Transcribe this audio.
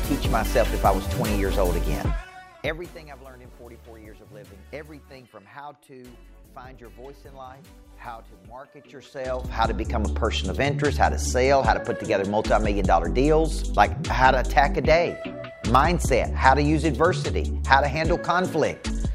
teach myself if I was 20 years old again. Everything I've learned in 44 years of living, everything from how to find your voice in life, how to market yourself, how to become a person of interest, how to sell, how to put together multi-million dollar deals, like how to attack a day, mindset, how to use adversity, how to handle conflict,